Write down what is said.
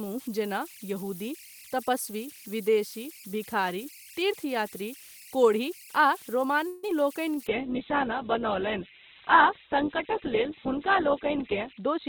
समूह जेना यहूदी, तपस्वी, विदेशी, भिखारी, तीर्थयात्री, कोढ़ी, आ रोमानीलोकनिकेँ निशाना बनौलनि आ सङ्कटक लेल हुनकालोकनिकेँ दोषी